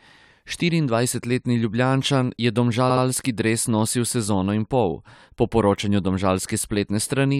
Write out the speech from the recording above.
Štiriindvajsetletni Ljubljančan je domžalski dres nosil sezono in pol, po poročanju domžalske spletne strani